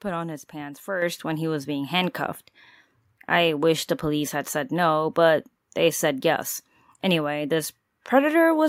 put on his pants first when he was being handcuffed. I wish the police had said no, but they said yes. Anyway, this Predator was